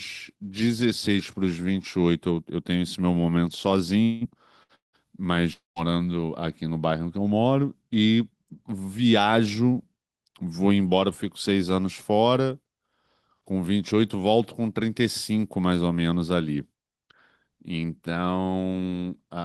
16 para os 28 eu, eu tenho esse meu momento sozinho, mas morando aqui no bairro que eu moro. E viajo, vou embora, fico seis anos fora. Com 28 volto com 35 mais ou menos, ali. Então,